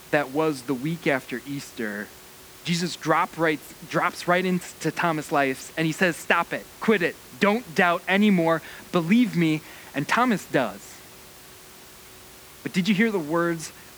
that was the week after Easter, Jesus drop right, drops right into Thomas' life and he says, Stop it, quit it, don't doubt anymore, believe me. And Thomas does. But did you hear the words